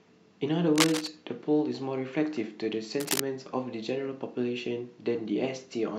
in other words the poll is more reflective to the sentiments of the general population than The S T